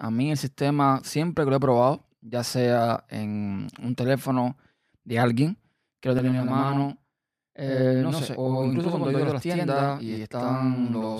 a mí el sistema siempre que lo he probado, ya sea en un teléfono de alguien que lo tenía en la mano, eh, no sé, o incluso cuando he ido a las tiendas y están los